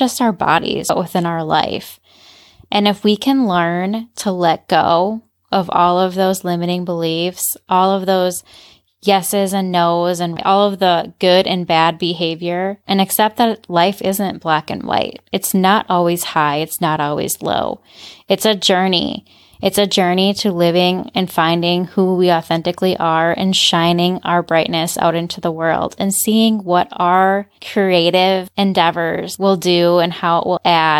just our bodies, but within our life. And if we can learn to let go of all of those limiting beliefs, all of those yeses and nos and all of the good and bad behavior and accept that life isn't black and white. It's not always high, it's not always low. It's a journey. It's a journey to living and finding who we authentically are and shining our brightness out into the world and seeing what our creative endeavors will do and how it will add